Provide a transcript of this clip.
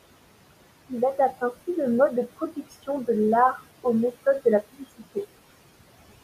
Il adapte ainsi le mode de production de l'art aux méthodes de la publicité.